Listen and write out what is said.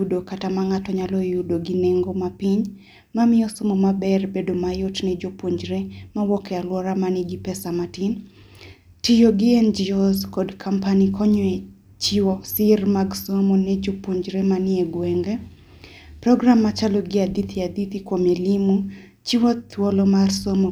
chudo kata ma ng'ato nyalo yudo gi nengo mapiny mamiyo somo maber bedo mayot ne jopuonjre mawuok e aluora manigi pesa matin. Tiyo gi NGOs kod company konyo e chiwo sir mag somo ne jopuonjre manie gwenge. Program machalo gi hadithi hadithi kuom elimu chiwo thuolo mar somo